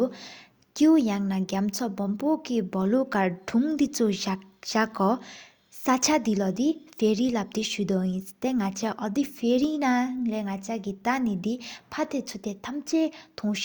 ཕེར་རི་ལབོའི་དཀབ་སུ་ཡང་ན་གམཆོ་གི་བོ་ལོ་། ཐུང་ཟག་འཟག་བསག་ད་ལོ་ཕེར་རི་ལབ་ཏེ་སུ་དོ་ཨིན། ཏེ་ནག་ཆ་ཨོ་དེ་ཕེར་རི་ནང་ལེ་ཐག་ནེ་དི། ཕ་ཏ་ཕྱུ་ཏ་ཐམ་ཆ་ཐུག་ས་བསཡས།